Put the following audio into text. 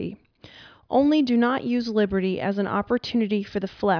Only do not use liberty as an opportunity for the flesh,